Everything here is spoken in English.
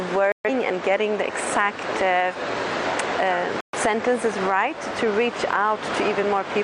wording and getting the exact uh, uh, sentences right to reach out to even more